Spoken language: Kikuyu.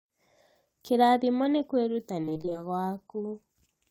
kĩrathimo nĩ kwĩrutanĩria gwaku